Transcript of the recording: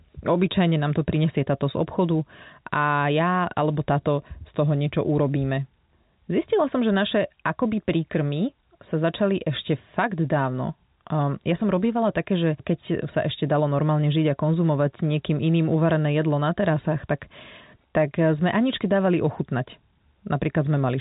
obyčajne nám to prinesie táto z obchodu a ja alebo táto z toho niečo urobíme. Zistila som, že naše akoby príkrmy sa začali ešte fakt dávno, ehm, ja som robievala také, že keď sa ešte dalo normálne žiť a konzumovať niekým iným uvarené jedlo na terasách, tak tak e, sme Aničke dávali ochutnať. Napríklad sme mali